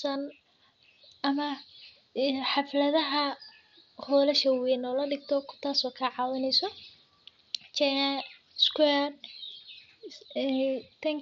ama xafladaha howlasha waweyn oo ladigto tas oo kawineyso thank